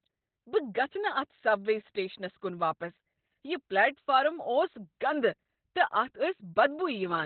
بہٕ گژھہٕ نہ اتھ سب وے سٹیشنس کن واپس ۔ یِہ پلیٹ فارم اوٚس گندٕ، تہٕ اتھ ٲس بدبویہ یوان